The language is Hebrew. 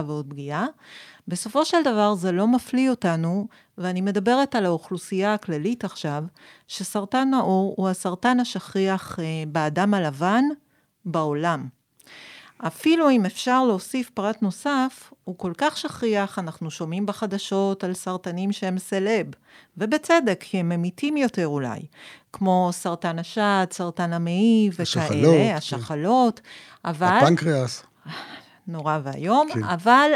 ועוד פגיעה, בסופו של דבר זה לא מפליא אותנו, ואני מדברת על האוכלוסייה הכללית עכשיו, שסרטן העור הוא הסרטן השכיח אה, באדם הלבן בעולם. אפילו אם אפשר להוסיף פרט נוסף, הוא כל כך שכיח, אנחנו שומעים בחדשות על סרטנים שהם סלב, ובצדק, כי הם ממיתים יותר אולי, כמו סרטן השד, סרטן המעי וכאלה, השחלות, השחלות כן. אבל... הפנקריאס. נורא ואיום, כן. אבל